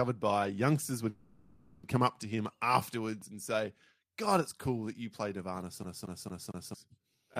covered by, youngsters would come up to him afterwards and say, "God, it's cool that you play Nirvana songs